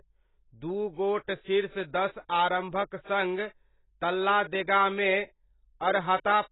दू गोट शीर्ष दस आरम्भक सङ्ग तल्लादेगामे अर्हता